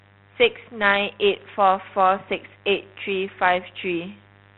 six nine eight four four six eight three five three